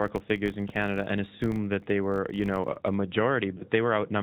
figures in Canada and assume that they were, you know, a majority, but they were outnumbered